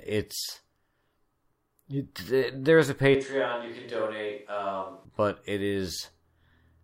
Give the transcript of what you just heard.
it's there's a Patreon you can donate, um, but it is